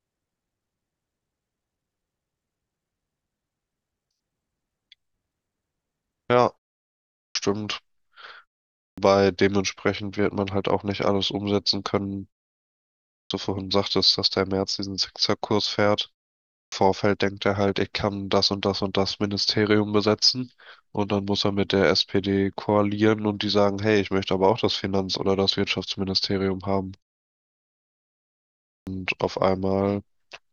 Ja, stimmt. Wobei dementsprechend wird man halt auch nicht alles umsetzen können, du vorhin sagtest, dass der Merz diesen Zickzackkurs fährt. Vorfeld denkt er halt, ich kann das und das und das Ministerium besetzen. Und dann muss er mit der SPD koalieren und die sagen, hey, ich möchte aber auch das Finanz- oder das Wirtschaftsministerium haben. Und auf einmal,